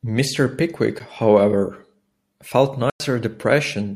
Mr. Pickwick, however, felt neither depression